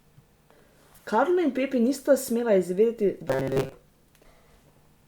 Karlo in Pepi nista smela izvedeti, da ne ve.